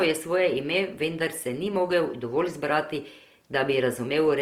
je svoje ime, vendar se ni mogel dovolj zbrati, da bi razumel